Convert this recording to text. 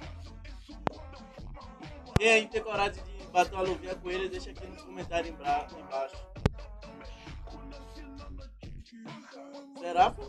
Quem aí tem coragem de bater uma luvinha com ele, deixa aqui nos comentários embaixo. Será,